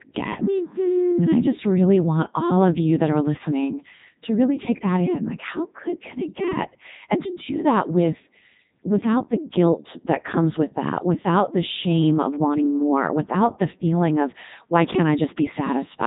get? Mm-hmm. And I mm-hmm. just really want all of you that are listening to really take that in. Like, how good can it get? And to do that with without the guilt that comes with that, without the shame of wanting more, without the feeling of, why can't I just be satisfied?